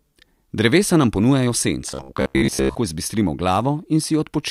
Drevesa nam ponujajo senco, v kateri si lahko zbistrimo glavo in si